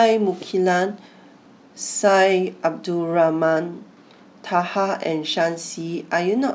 Mukilan Syed Abdulrahman Taha and Shen Xi are you not